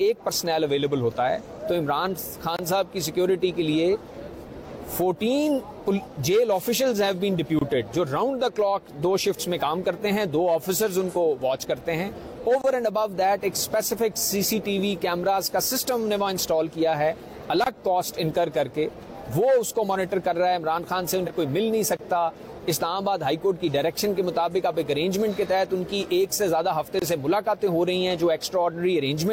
एक personal available होता है तो इमरान खान साहब की सिक्योरिटी के लिए fourteen jail officials have been deputed जो राउंड द क्लॉक दो शिफ्ट्स में काम करते हैं दो ऑफिसर्स उनको वॉच करते हैं ओवर एंड अबव दैट एक स्पेसिफिक सीसीटीवी कैमरास का सिस्टम ने वहाँ इंस्टॉल किया है अलग कॉस्ट इनकर करके वो उसको मॉनिटर कर रहा है इमरान खान से उनकी कोई मिल नहीं सकता इस्लामाबाद हाईकोर्ट की डायरेक्शन के मुताबिक अब एक अरेंजमेंट के तहत उनकी एक से ज़्यादा हफ्ते से मुलाकातें हो रही हैं जो एक्स्ट्रा ऑर्डनरी अरेंजमेंट